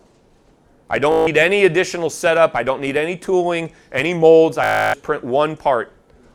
I don't need any additional setup. I don't need any tooling, any molds. I just print one part